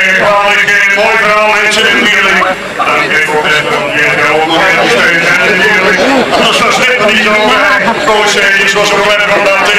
ik een mooi verhaal met je. het was ook leuk om dat